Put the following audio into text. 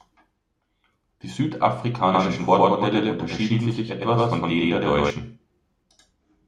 Die südafrikanischen Ford-Modelle unterschieden sich etwas von denen der deutschen.